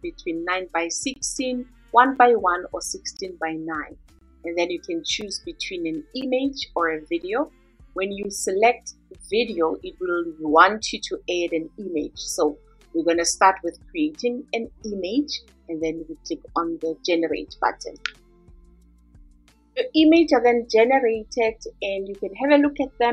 between 9 by 16, 1 by 1 or 16 by 9. And then you can choose between an image or a video when you select video, it will want you to add an image. So we're going to start with creating an image and then we click on the generate button. The image are then generated and you can have a look at